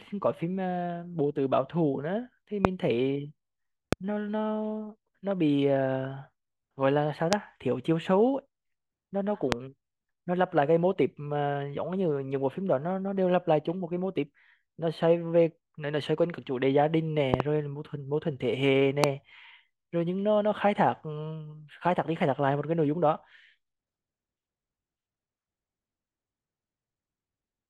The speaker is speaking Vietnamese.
có phim à, Bộ Tứ Báo Thù nữa thì mình thấy nó nó nó bị à, gọi là sao ta thiếu chiều sâu ấy. nó nó cũng nó lặp lại cái mô típ mà giống như những bộ phim đó nó nó đều lặp lại chung một cái mô típ nó xoay về nó nó xoay quanh các chủ đề gia đình nè rồi mâu thuẫn mâu thuẫn thế hệ nè rồi nhưng nó nó khai thác khai thác đi khai thác lại một cái nội dung đó